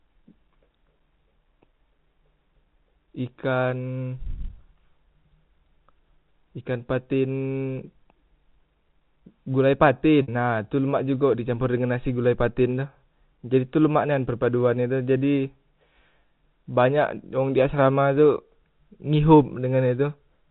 ikan ikan paten, gulai paten, nah tu lemak jugo di campor dengan nasi gulai patin tu, jadi tu lemak nian perpaduan nye tu, jadi banyak wong di asrama tu ngihop dengan ye tu,